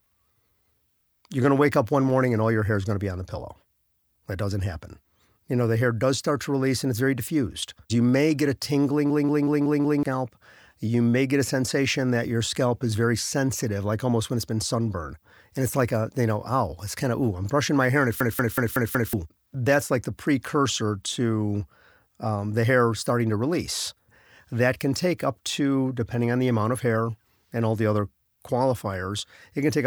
you're going to wake up one morning and all your hair is going to be on the pillow. That doesn't happen. You know, the hair does start to release and it's very diffused. You may get a tingling scalp. You may get a sensation that your scalp is very sensitive, like almost when it's been sunburned. And it's like a, you know, ow, it's kind of, ooh, I'm brushing my hair and it ooh. That's like the precursor to um, the hair starting to release. That can take up to, depending on the amount of hair and all the other qualifiers, it can take